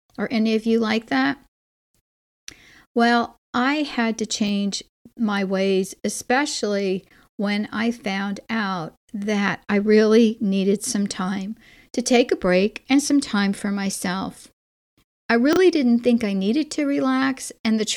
Are any of you like that? Well, I had to change my ways, especially when I found out that I really needed some time to take a break and some time for myself. I really didn't think I needed to relax, and the